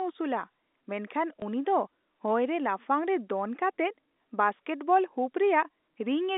ᱩᱥᱩᱞᱼᱟ ᱾ ᱢᱮᱱᱠᱷᱟᱱ ᱩᱱᱤ ᱫᱚ ᱦᱚᱭᱨᱮ ᱞᱟᱯᱷᱟᱝᱨᱮ ᱫᱚᱱ ᱠᱟᱛᱮᱫ ᱵᱟᱥᱠᱮᱴᱵᱚᱞ ᱦᱩᱯ ᱨᱮᱭᱟᱜ ᱨᱤᱝᱼᱮ